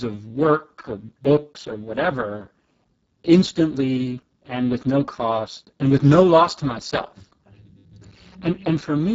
of work or books or whatever instantly and with no cost and with no loss to myself. And and for me